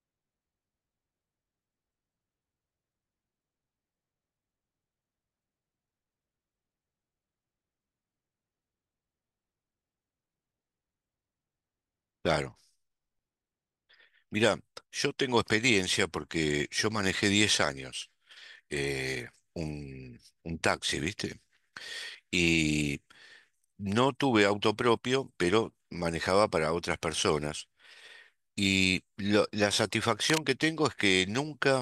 Claro. Mira, yo tengo experiencia porque yo manejé diez años eh, un, un taxi, ¿viste? Y no tuve auto propio, pero manejaba para otras personas. Y lo- la satisfacción que tengo es que nunca